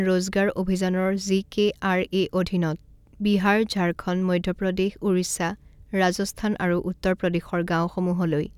ৰোজগাৰ অভিযানৰ জিকেআৰএ অধীনত বিহাৰ, ঝাৰখণ্ড, মধ্য প্ৰদেশ, ওড়িশা, ৰাজস্থান আৰু উত্তৰ প্ৰদেশৰ গাঁওসমূৰলৈ